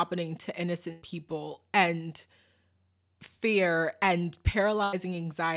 happening to innocent people and fear and paralyzing anxiety